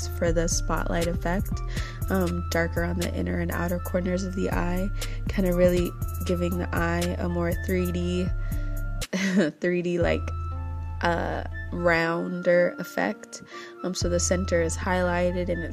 for the spotlight effect, um, darker on the inner and outer corners of the eye, kind of really giving the eye a more 3D, 3D like uh, rounder effect. Um, so the center is highlighted and it